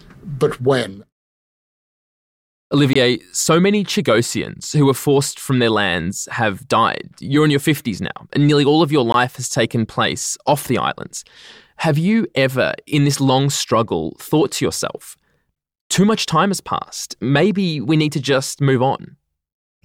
but when. Olivier, so many Chagosians who were forced from their lands have died. You're in your 50s now, and nearly all of your life has taken place off the islands. Have you ever, in this long struggle, thought to yourself, too much time has passed. Maybe we need to just move on.